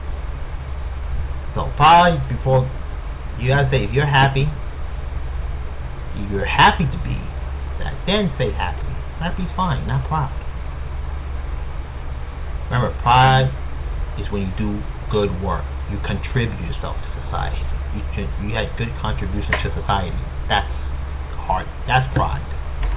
So probably before you gotta say if you're happy, if you're happy to be, that then say happy. Happy's fine, not proud. Remember, pride is when you do good work. You contribute yourself to society. You you had good contribution to society. That's hard. That's pride.